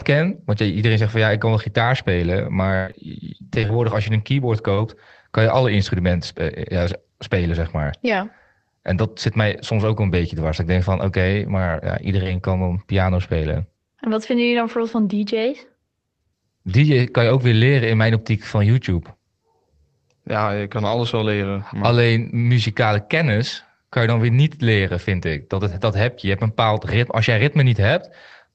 ken. Want ja, iedereen zegt van ja, ik kan wel gitaar spelen. Maar tegenwoordig als je een keyboard koopt, kan je alle instrumenten eh, ja, spelen, zeg maar. Ja. En dat zit mij soms ook een beetje dwars. Ik denk van oké, maar ja, iedereen kan dan piano spelen. En wat vinden jullie dan bijvoorbeeld van DJ's? DJ kan je ook weer leren in mijn optiek van YouTube. Ja, je kan alles wel leren. Maar... Alleen muzikale kennis kan je dan weer niet leren, vind ik. Dat, het, dat heb je. Je hebt een bepaald ritme. Als jij ritme niet hebt,